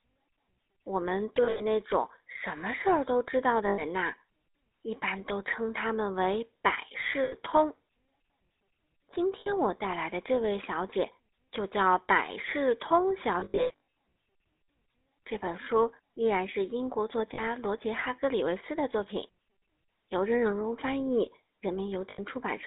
我们对那种什么事儿都知道的人呐，一般都称他们为“百事通”。今天我带来的这位小姐就叫“百事通小姐”。这本书依然是英国作家罗杰·哈格里维斯的作品，由任荣荣翻译，人民邮电出版社